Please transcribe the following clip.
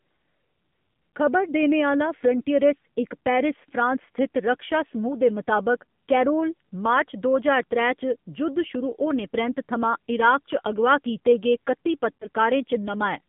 खबर देने आह्‌ला फ्रंटियरेस, इक पेरिस, फ्रांस स्थित रक्षा समूह् दे मताबक, कैरोल मार्च दो ज्हार त्रै च जुद्ध शुरू होने परैंत्त थमां इराक च अगवा कीते गे कत्ती पत्रकारें च नमां ऐ।